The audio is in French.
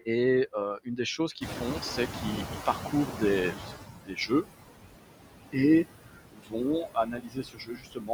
Et une des choses qu'ils font, c'est qu'ils parcourent des, des, jeux et vont analyser ce jeu justement